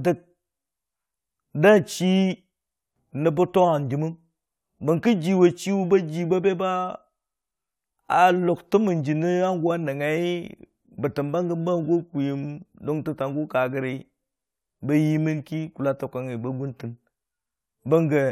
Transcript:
dəg da chii nəb bə tʊ hanjimmən, bə kə jiwʊ chii da jiwʊ ba lʊgtə mən jiwʊn hanjim a nəngngai, bətəm ba kangʊwa kwiyəm dʊntə ta gʊ ka gəri ba yimən ki kʊlatə lawangngi ba gʊntən, bəngi